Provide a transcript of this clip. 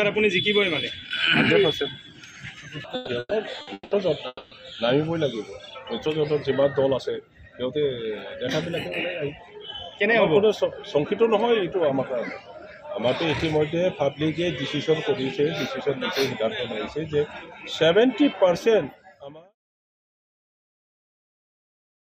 আপুনি জিকিবই মানে সিহঁতৰ মিত্ৰজত নামিবই লাগিব মিত্ৰজতৰ যিমান দল আছে সিহঁতে দেখাবিলাক কেনে হ'ব শংকিত নহয় এইটো আমাৰ কাৰণে আমাৰতো ইতিমধ্যে পাব্লিকে ডিচিশ্যন কৰিছে ডিচিশ্যন দিছে সিদ্ধান্ত লৈছে যে ছেভেণ্টি পাৰ্চেণ্ট আমাৰ ভোটাৰসকলে বি পি ভোট